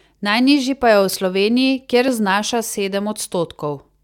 Najnižji pa je v Sloveniji, kjer znaša sedem odstotkov.